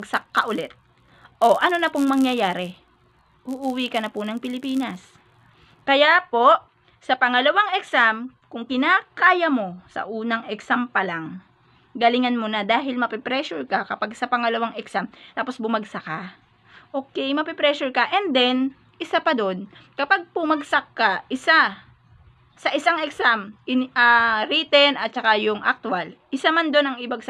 bumagsak ka ulit, o ano na pong mangyayari? Uuwi ka na po ng Pilipinas. Kaya po, sa pangalawang exam, kung kinakaya mo sa unang exam pa lang, galingan mo na dahil mapipressure ka kapag sa pangalawang exam, tapos bumagsak ka. Okay, mapipressure ka. And then, isa pa doon, kapag pumagsak ka, isa, sa isang exam, in, uh, written at saka yung actual, isa man doon ang ibagsak